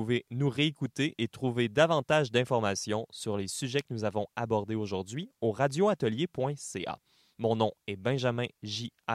pouvez nous réécouter et trouver davantage d'informations sur les sujets que nous avons abordés aujourd'hui au radioatelier.ca. Mon nom est Benjamin J.